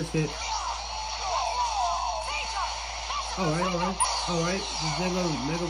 first hit. All right, all right, all right. Mega Mega